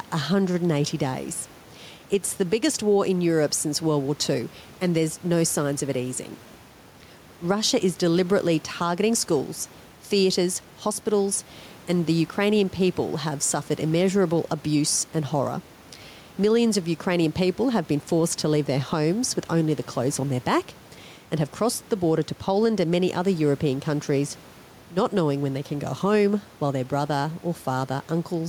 180 days. It's the biggest war in Europe since World War II, and there's no signs of it easing. Russia is deliberately targeting schools, theatres, hospitals, and the Ukrainian people have suffered immeasurable abuse and horror. Millions of Ukrainian people have been forced to leave their homes with only the clothes on their back and have crossed the border to Poland and many other European countries not knowing when they can go home while their brother or father, uncles,